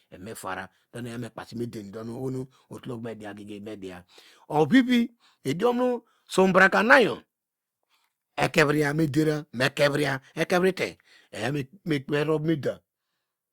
eya me kpasi me deni, dono ohono etol te okonu mediya gege mediya, ovivi sobrakunayo mekuvriye medeva eya me rovc meda